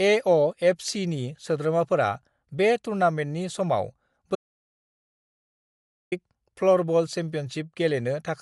ए.अ.एफ़.सि.नि सोद्रोमाफोरा बे टुर्नामेन्टनि समाव फ्ल'रबल चेम्पियनशिप गेलेनो